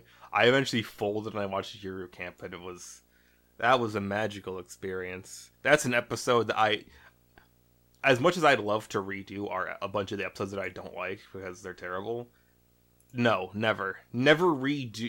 I eventually folded and I watched Yuru Camp, and it was that was a magical experience. That's an episode that I. As much as I'd love to redo are a bunch of the episodes that I don't like because they're terrible, no, never. Never redo.